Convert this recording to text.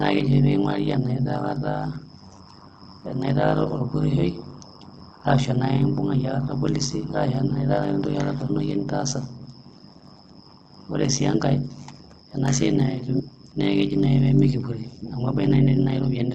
naa keji oshi pee king'urari enaa itaa akata orpurrishoi arashu enaa kakimbung'aki aikata irpolisi arashu enaa keeta akata entoki torrono nitaasa, ore sii enkae ena siai naa keji naai pee mekipurri amu ebaiki naai netii iropiyiani